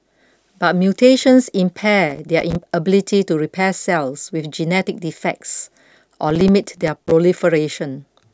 but mutations impair their ability to repair cells with genetic defects or limit their proliferation